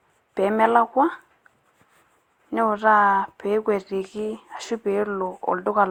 pee melakua niutaa, peekwetiki olduka